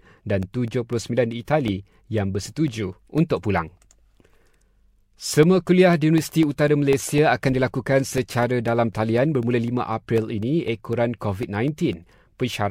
dan 79 di Itali yang bersetuju untuk pulang. Semua kuliah di Universiti Utara Malaysia akan dilakukan secara dalam talian bermula 5 April ini ekoran COVID-19. Pensyarah